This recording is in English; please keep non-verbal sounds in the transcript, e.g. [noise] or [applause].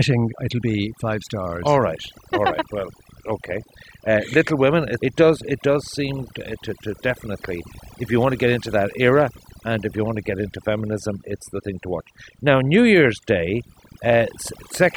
betting it'll be five stars. All right, all right. [laughs] well, okay. Uh, Little Women. It, it, does it does seem to, uh, to, to definitely, if you want to get into that era, and if you want to get into feminism, it's the thing to watch. Now, New Year's Day uh, 2nd